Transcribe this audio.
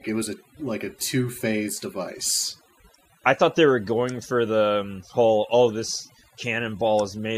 it was a like a two phase device. I thought they were going for the um, whole oh this cannonball is made